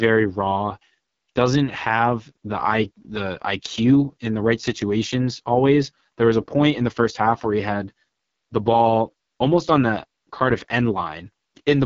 very raw. Doesn't have the I the IQ in the right situations always. There was a point in the first half where he had the ball almost on the Cardiff end line in the